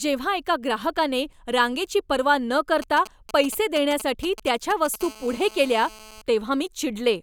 जेव्हा एका ग्राहकाने रांगेची पर्वा न करता पैसे देण्यासाठी त्याच्या वस्तू पुढे केल्या तेव्हा मी चिडले.